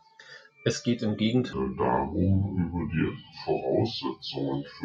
Es geht im Gegenteil darum, über die Voraussetzungen für